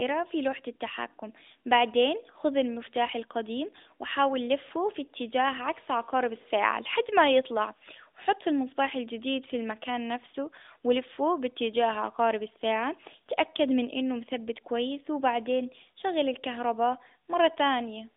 في لوحة التحكم، بعدين خذ المفتاح القديم وحاول لفه في إتجاه عكس عقارب الساعة لحد ما يطلع، حط المصباح الجديد في المكان نفسه، ولفوه بإتجاه عقارب الساعة، تأكد من إنه كويس وبعدين شغل الكهرباء مرة ثانية.